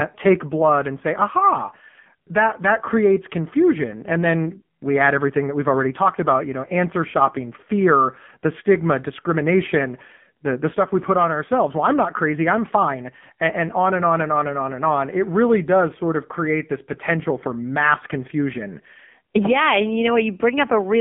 take blood and say, aha, that that creates confusion and then we add everything that we've already talked about you know answer shopping fear the stigma discrimination the, the stuff we put on ourselves well i'm not crazy i'm fine and, and on and on and on and on and on it really does sort of create this potential for mass confusion yeah, and you know what? You bring up a really